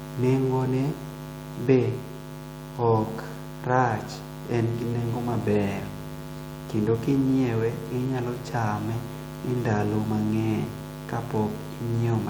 neng'o ne be ok rach engi neng'o maber kendo kinyiewe inyalo chame e ndalo mangeny ka pok inyieo